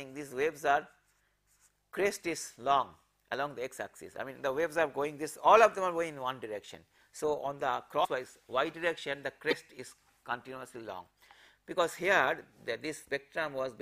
thing these waves are crest is long along the x axis I mean the waves are going this all of them are going in one direction. So, on the crosswise y direction the crest is continuously long because here this spectrum was